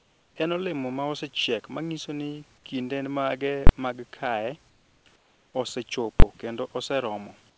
en olemo ma osechiek ma nyiso ni kinde en mage mag kae osechopo kendo oseromo.